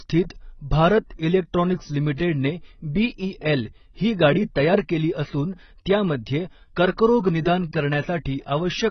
Bharat electronics लिमिटेडने BEL ही गाडी तयार केली असून त्यामध्ये कर्करोग निदान करण्यासाठी आवश्यक